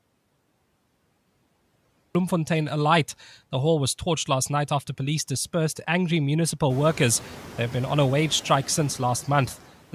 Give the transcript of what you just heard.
allegedly Bloemfontein alight. The hall was torched last night after police dispersed angry municipal workers. They've been on a wage strike since last month. The